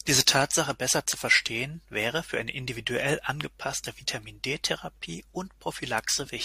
Diese Tatsache besser zu verstehen, wäre für eine individuell angepasste Vitamin-D-Therapie und -Prophylaxe